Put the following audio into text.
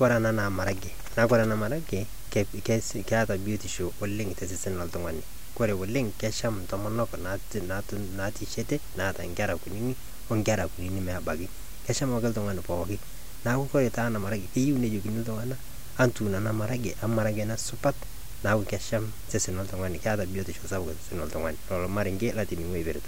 Kore enaa naa marage na kore marege keeta biotisho oleng te sesen lo ltung'ani. Kore oleng kechaam naitishetee neeta nkerra nkunini ore nkerra kunini maabaki. Keshaam ake ltung'ani pooki. Naaku kore taa ana marege keiyeu neijokini ltung'ana atuun taa kuna marege ama marenge supaat naaku keshaam sesen. Keeta biotisho sapuk te sesen le ltung'ani. Lolo marenge latining'o eipirta